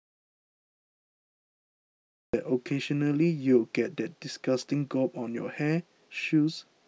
that occasionally you'll get that disgusting gob on your hair shoes